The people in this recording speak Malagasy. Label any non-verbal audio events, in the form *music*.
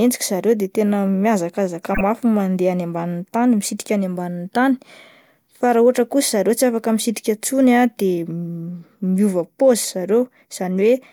manenjika zareo ah de tena mihazakazaka mafy mandeha any ambany tany, misitrika any ambany tany, fa raha ohatra kosa zareo tsy afaka misitrika intsony ah de *hesitation* miova pôzy zareo izany hoe